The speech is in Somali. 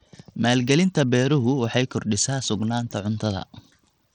Maalgelinta beeruhu waxay kordhisaa sugnaanta cuntada.